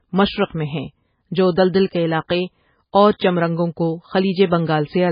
مشرق میں ہیں، جو دلدل کے علاقے اور چَمرَنگوں کو خلیج بنگال سے